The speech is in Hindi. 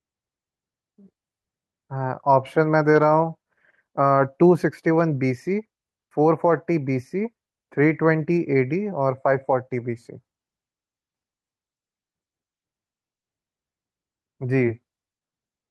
हाँ ऑप्शन मैं दे रहा हूँ two sixty one B C four forty B C three twenty A D और फाइव फोर्टी बी सी जी